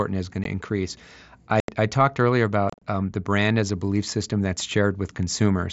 is going to increase. I, I talked earlier about um, the brand as a belief system that's shared with consumers.